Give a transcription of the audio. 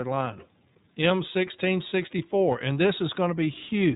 lying. M1664, and this is going to be huge.